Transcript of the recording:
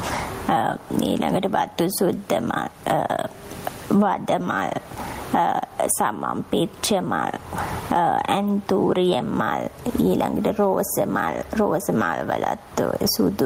ඊළඟට වතුසුද්ද මල් වද මල් සමන් පිච්ච මල් ඇන්තූරියම් මල් ඊළඟට රෝස මල්, රෝස මල්වලත් සුදු